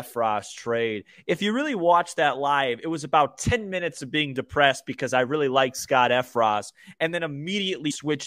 Effross trade, if you really watched that live, it was about 10 minutes of being depressed because I really liked Scott Effross and then immediately switched